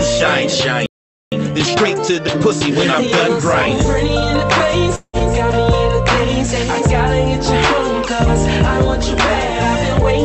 shines. Then straight to the pussy when I'm done grinding. So pretty in the face, got me in the face. I got